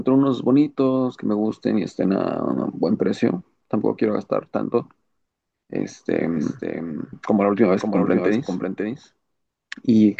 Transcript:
unos bonitos que me gusten y estén a un buen precio. Tampoco quiero gastar tanto, este, como la última vez que compré en tenis. ¿Y